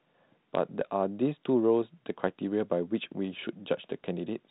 but the are these two roles the criteria by which we should judge the candidates